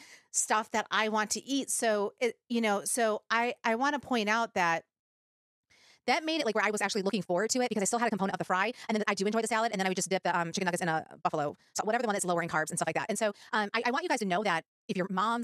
stuff that I want to eat. So it, you know, so I I want to point out that that made it like where I was actually looking forward to it because I still had a component of the fry, and then the, I do enjoy the salad, and then I would just dip the um, chicken nuggets in a uh, buffalo. So whatever the one that's lower in carbs and stuff like that. And so um, I, I want you guys to know that if you're moms